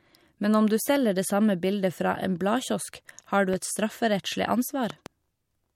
Men om du selger det samme bildet fra en bladkiosk, har du et strafferettslig ansvar?